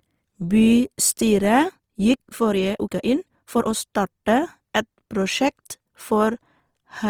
Bystyret gikk forrige uke inn for å starte et prosjekt for